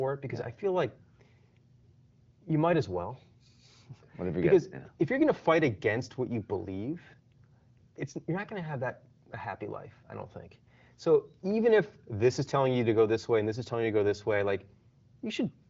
for it because yeah. I feel like you might as well. Whatever you because yeah. if you're going to fight against what you believe, it's you're not going to have that a happy life. I don't think. So even if this is telling you to go this way and this is telling you to go this way, like you should